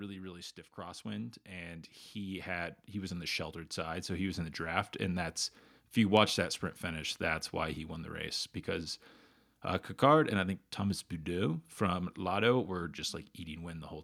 really really stiff crosswind and he had he was in the sheltered side so he was in the draft and that's if you watch that sprint finish that's why he won the race because uh, Coquard and I think Thomas Boudou from Lotto were just like eating wind the whole